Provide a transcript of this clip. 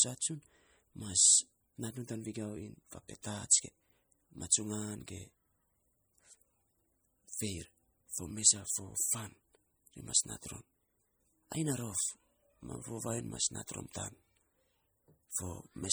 tsun mas nat iny vigiau fa petsat ge matsungan ge veir fo mes a fo fan. Ri mas nat ror. Ai na rof mam fo vainy mas nat rom tan fo mes